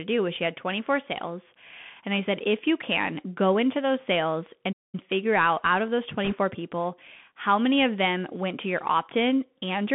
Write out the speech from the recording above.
do was she had 24 sales. And I said, if you can, go into those sales and figure out out of those 24 people, how many of them went to your opt in and your